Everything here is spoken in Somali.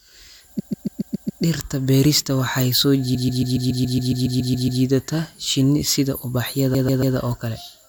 Dhirta beerista waxay soo jiidataa shinni sida ubaxyada oo kale